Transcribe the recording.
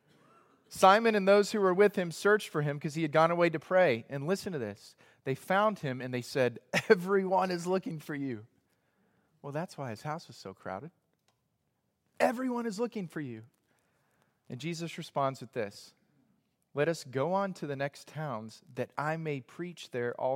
Simon and those who were with him searched for him because he had gone away to pray. And listen to this they found him and they said, Everyone is looking for you. Well, that's why his house was so crowded. Everyone is looking for you. And Jesus responds with this Let us go on to the next towns that I may preach there